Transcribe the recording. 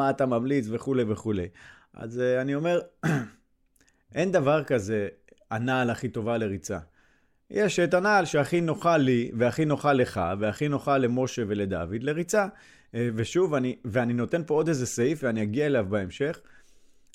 מה אתה ממליץ וכולי וכולי. אז אה, אני אומר, אין דבר כזה הנעל הכי טובה לריצה. יש את הנעל שהכי נוחה לי, והכי נוחה לך, והכי נוחה למשה ולדוד לריצה. אה, ושוב, אני, ואני נותן פה עוד איזה סעיף, ואני אגיע אליו בהמשך.